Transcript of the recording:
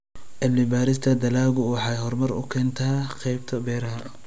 Cilmi-baarista dalaggu waxay horumar ka keentaa qaybta beeraha.